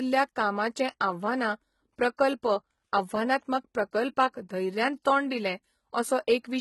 दिल्ल्या कामाचें आव्हानां प्रकल्प आव्हानात्मक प्रकल्पाक धैर्यान तोंड दिलें असो एक